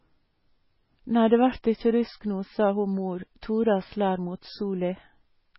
Nei, det vert ikkje rusk no, sa ho mor, tora slær mot soli.